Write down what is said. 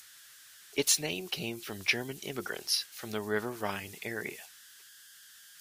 Its name came from German immigrants from the River Rhine area.